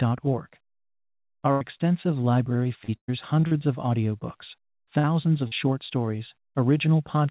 solgood.org. Our extensive library features hundreds of audiobooks, thousands of short stories, original